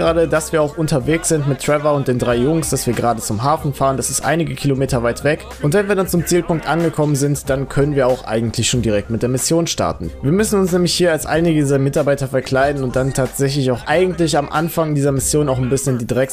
gerade, dass wir auch unterwegs sind mit Trevor und den drei Jungs, dass wir gerade zum Hafen fahren. Das ist einige Kilometer weit weg. Und wenn wir dann zum Zielpunkt angekommen sind, dann können wir auch eigentlich schon direkt mit der Mission starten. Wir müssen uns nämlich hier als einige dieser Mitarbeiter verkleiden und dann tatsächlich auch eigentlich am Anfang dieser Mission auch ein bisschen die